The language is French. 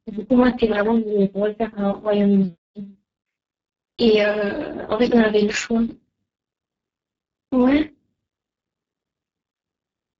Et du coup, moi, c'était vraiment, je voulais vraiment le faire au Royaume-Uni. Et euh, en fait, on avait le choix. Ouais,